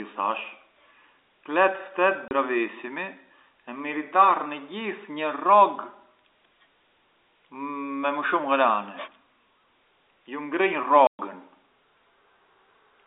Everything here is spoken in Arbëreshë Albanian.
ju thash, kletë ftet bravissimi e miritarni gjithë një rrogë me më shumë ghrane.